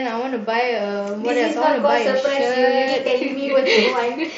I want to buy a what else I want to buy a